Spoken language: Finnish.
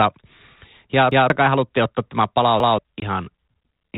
Ja totta kai haluttiin ottaa tämä palaute ihan,